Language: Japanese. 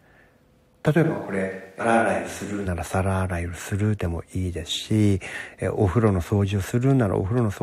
例えばこれ皿洗いをするなら皿洗いをするでもいいですしお風呂の掃除をするならお風呂の掃